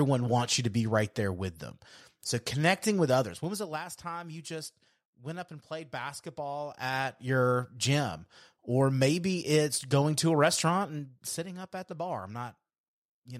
everyone wants you to be right there with them. So connecting with others. When was the last time you just went up and played basketball at your gym? Or maybe it's going to a restaurant and sitting up at the bar. I'm not, you